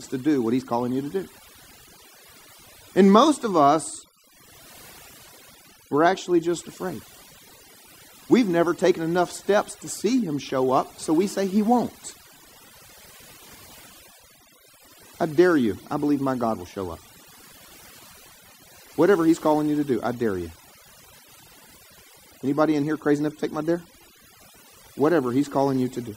to do what He's calling you to do. And most of us, we're actually just afraid. We've never taken enough steps to see Him show up, so we say He won't. I dare you, I believe my God will show up. Whatever He's calling you to do, I dare you. Anybody in here crazy enough to take my dare? Whatever He's calling you to do.